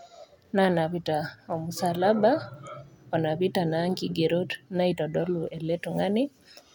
nanapita omusalaba onapita naa inkigerot naitodolu ele tung'ani